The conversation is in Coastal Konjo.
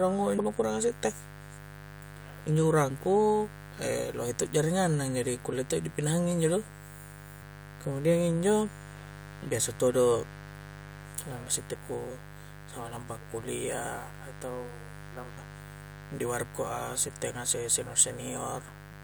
urang, nu ku nu kuranganga sitte injo urangku lohe to' jaringang na jari kulle to' i di pinahangngi injo do kemuadiang injo biasa todo lampa sitte ku samang lampa kullia atau lampa di warko'a sitte ngasek senior-senior